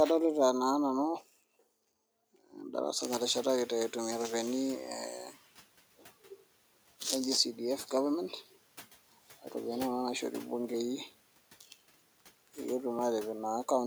kadolita naa nanu edarasa nateshetaki CDF government, aairopiyiani kuna naishori irbungei pee etum atipik naa